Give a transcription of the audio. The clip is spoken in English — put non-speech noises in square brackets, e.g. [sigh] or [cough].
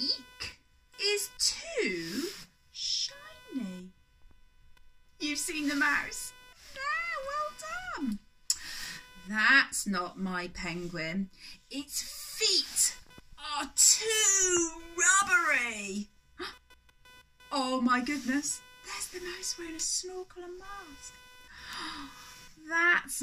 beak is too shiny. You've seen the mouse? There, well done. That's not my penguin. Its feet are too rubbery. [gasps] Oh my goodness, there's the mouse wearing a snorkel and mask. [gasps] That's